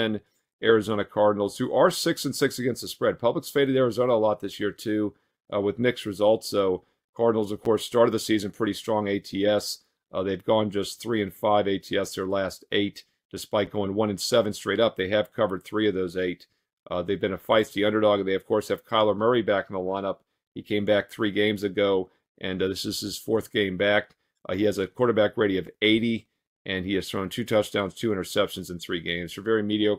ten Arizona Cardinals, who are six and six against the spread. Public's faded Arizona a lot this year too, uh, with mixed results. So Cardinals, of course, started the season pretty strong ATS. Uh, they've gone just three and five ATS their last eight, despite going one and seven straight up. They have covered three of those eight. Uh, they've been a feisty underdog, and they of course have Kyler Murray back in the lineup. He came back three games ago, and uh, this is his fourth game back. Uh, he has a quarterback rating of 80, and he has thrown two touchdowns, two interceptions in three games for very mediocre